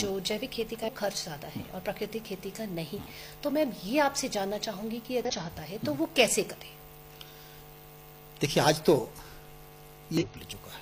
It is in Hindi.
जो हम्म। जैविक खेती का खर्च ज़्यादा है हम्म। और प्राकृतिक खेती का नहीं हम्म। तो मैं ये आपसे जानना चाहूँगी कि चाहता है तो वो कैसे करे देखिए आज तो ये रूप ले चुका